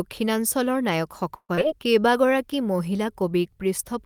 দক্ষিণাঞ্চলৰ নায়কসকলে কেইবাগৰাকী মহিলা কবিক